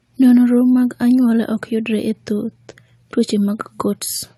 Nonro mag anyuola ok yudre e thoth tuoche mag Coats.